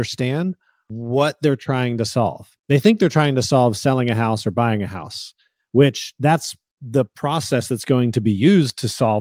understand what they're trying to solve. They think they're trying to solve selling a house or buying a house, which that's the process that's going to be used to solve